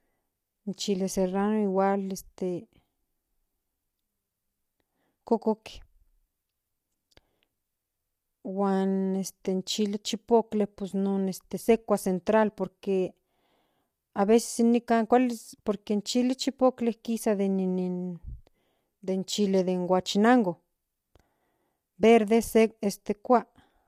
in chili serrano igual este kukotl huan este in chili chipotle pus non se kua in centrla por que aveces inikan kuali por que in chili chipotle den chili de huachinango pero se kua.